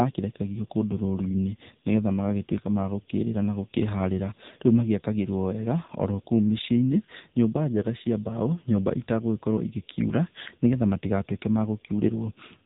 makĩrekagio kũndũ rũru-inĩ nĩgetha magagĩtuĩka ma gũkĩrĩra na gũkĩharĩra. Rĩu magĩakagĩrwo wega orokũu mĩciĩ-inĩ, nyũmba njega cia mbaũ, nyũmba ĩtegũgĩkorwo ĩgĩkiura nĩgetha matugatuĩke magũkiurĩrwo,